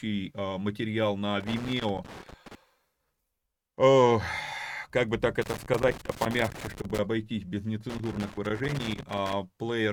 а, материал на Vimeo. А, как бы так это сказать-то помягче, чтобы обойтись без нецензурных выражений, а плеер